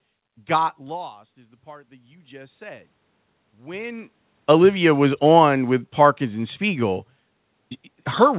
got lost is the part that you just said. When Olivia was on with Parkins and Spiegel, her